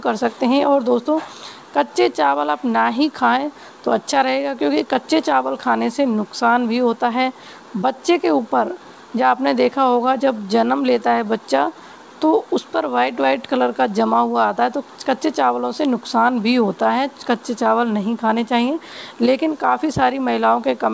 कर सकते हैं और दोस्तों कच्चे चावल आप ना ही खाएं तो अच्छा रहेगा क्योंकि कच्चे चावल खाने से नुकसान भी होता है बच्चे के ऊपर जब आपने देखा होगा जब जन्म लेता है बच्चा तो उस पर वाइट वाइट कलर का जमा हुआ आता है तो कच्चे चावलों से नुकसान भी होता है कच्चे चावल नहीं खाने चाहिए लेकिन काफ़ी सारी महिलाओं के